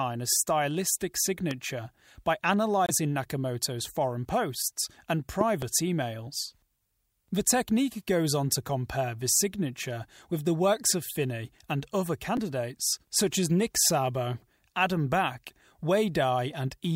a stylistic signature by analysing Nakamoto's forum posts and private emails. The technique goes on to compare the signature with the works of Finney and other candidates, such as Nick Szabo, Adam Back, Wei Dai, and